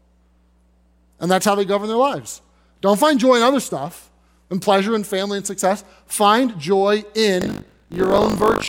And that's how they govern their lives. Don't find joy in other stuff and pleasure and family and success. Find joy in your own virtue,